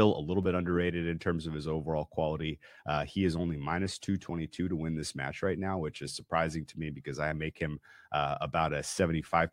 a little bit underrated in terms of his overall quality. Uh, he is only minus 222 to win this match right now, which is surprising to me because I make him uh, about a 75%